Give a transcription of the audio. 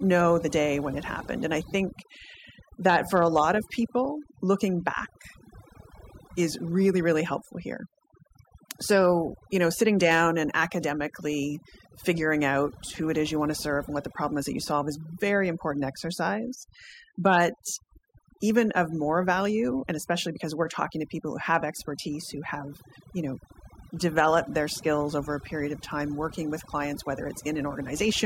know the day when it happened and I mm-hmm. think that for a lot of people looking back is really really helpful here so you know sitting down and academically figuring out who it is you want to serve and what the problem is that you solve is very important exercise but even of more value and especially because we're talking to people who have expertise who have you know developed their skills over a period of time working with clients whether it's in an organization